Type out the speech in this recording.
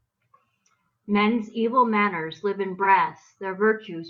Men's evil manners live in brass; their virtues